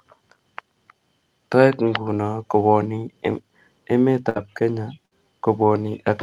Toek nguno kowoni emetab Kenya kobwoni ak